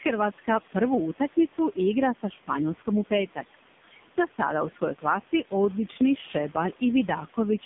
Hrvatska prvu utakmicu igra sa Španjolskom u petak. Za sada u svojoj klasi odlični Šebalj i Vidaković